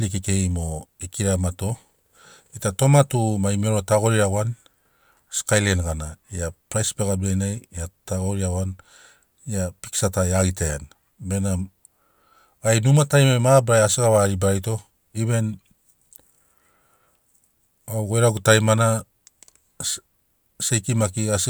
kekei mogo e kira mato gita toma tu mero ta gori iagoni skyline gana gia prize be gabi dainai gia ta gori iagoni gia piksa ta ia gitaiani benamo gai numa tarimari mabarari asi gava ribarito even au goiragu tarimana si seiki maki asi